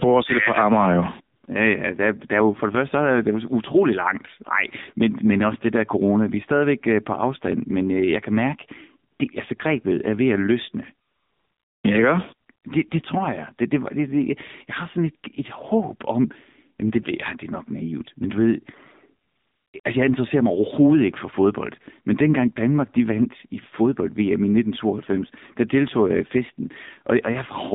bor også lidt på Amager jo. Ja, ja, der, der er jo for det første, så er det jo utrolig langt. Nej, men, men også det der corona. Vi er stadigvæk øh, på afstand, men øh, jeg kan mærke, det, altså grebet er ved at løsne. Ja, ikke det, det tror jeg. Det, det, det, det, jeg har sådan et, et håb om, jamen det ved jeg, det er nok naivt, men du ved, altså jeg interesserer mig overhovedet ikke for fodbold, men dengang Danmark de vandt i fodbold-VM i 1992, der deltog jeg i festen, og, og jeg er fra